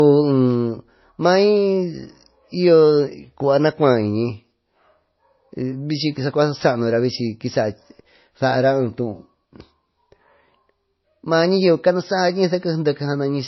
coo en may y yo cua nacuaaiñi vichi sacua sa saanura saara eetuu ma ñayeve canasaañi seke